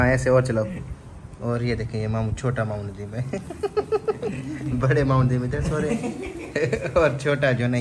हाँ ऐसे और चलो और ये देखें ये मामू छोटा मामू नदी में बड़े मामू नदी में इधर सो रहे और छोटा जो ना